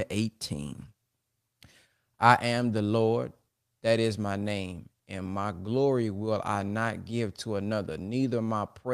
18. I am the Lord, that is my name, and my glory will I not give to another, neither my